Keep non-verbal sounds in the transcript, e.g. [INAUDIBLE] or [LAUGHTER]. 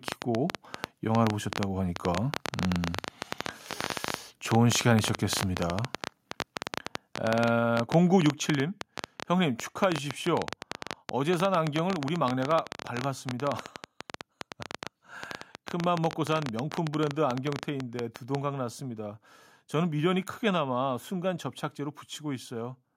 켜고 영화를 보셨다고 하니까 음, 좋은 시간이셨겠습니다. 에, 0967님 형님 축하해 주십시오. 어제 산 안경을 우리 막내가 밟았습니다. [LAUGHS] 큰맘 먹고 산 명품 브랜드 안경테인데 두동강 났습니다. 저는 미련이 크게 남아 순간 접착제로 붙이고 있어요.